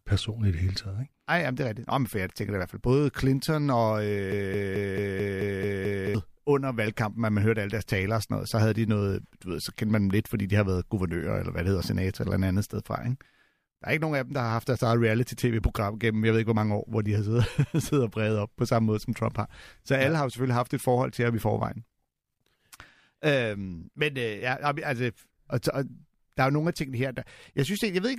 i det hele taget. Ikke? Ej, jamen, det er rigtigt. Nå, men for jeg tænker i hvert fald både Clinton og øh, under valgkampen, at man hørte alle deres taler og sådan noget, så havde de noget, du ved, så kendte man dem lidt, fordi de har været guvernører, eller hvad det hedder, senator, eller en andet sted fra, ikke? Der er ikke nogen af dem, der har haft deres eget reality-tv-program gennem, jeg ved ikke hvor mange år, hvor de har siddet, siddet og bredet op på samme måde, som Trump har. Så alle har jo selvfølgelig haft et forhold til ham i forvejen. Øhm, men øh, ja, altså, og, og, der er jo nogle af tingene her, der... Jeg synes, jeg, jeg ved ikke